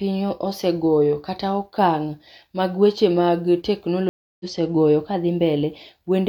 mapiny osegoyo kata okang' mag weche mag technology osegoyo kadhi mbele wende